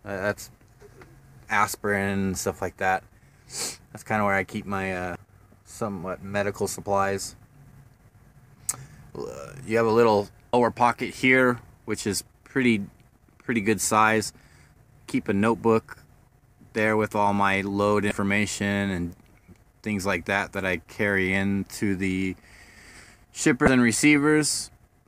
uh, that's aspirin and stuff like that. That's kind of where I keep my uh, somewhat medical supplies. Uh, you have a little lower pocket here, which is pretty pretty good size. Keep a notebook there with all my load information and things like that that I carry into the shippers and receivers